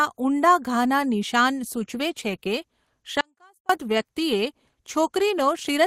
ઊંડા ઘાના નિશાન સૂચવે છે કે શંકાસ્પદ વ્યક્તિએ છોકરીનો